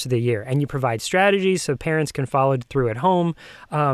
of the year, and you provide strategies so parents can follow through at home, um,